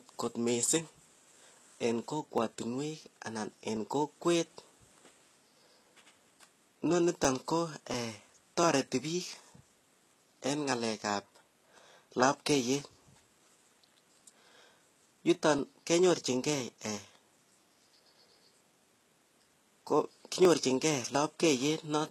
kot mising en kokwatunwek anan KO en kokwet nenotion kotoreti bik en labkeiyet yuton kenyorchikei labkeiyet noton